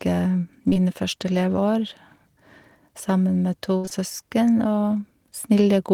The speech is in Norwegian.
jeg mine første leveår sammen med to søsken og snille, gode